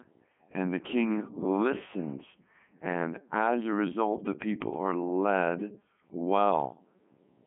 and the king listens. And as a result, the people are led well